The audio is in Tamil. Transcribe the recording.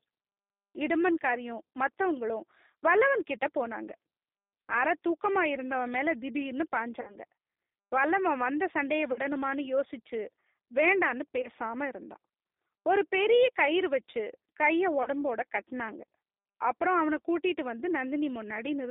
இடுமன்காரியும் மற்றவங்களும் வல்லவன் கிட்ட போனாங்க அரை தூக்கமா இருந்தவன் மேல திடீர்னு பாஞ்சாங்க வல்லவன் வந்த சண்டையை விடணுமான்னு யோசிச்சு வேண்டான்னு பேசாம இருந்தான் ஒரு பெரிய கயிறு வச்சு கைய உடம்போட கட்டினாங்க அப்புறம் அவனை கூட்டிட்டு வந்து நந்தினி முன்னாடி